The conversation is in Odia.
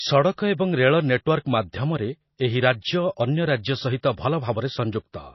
ସଡ଼କ ଏବଂ ରେଳ ନେଟୱାର୍କ ମାଧ୍ୟମରେ ଏହି ରାଜ୍ୟ ଅନ୍ୟ ରାଜ୍ୟ ସହିତ ଭଲ ଭାବରେ ସଂଯୁକ୍ତ ।